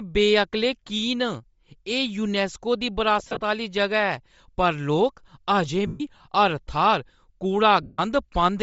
बेअकले की न? एह् यूनैस्को दी बरासत आह्‌ली जगह ऐ पर लोक अजें बी हर थाह्‌र कूड़ा-गंद पांदे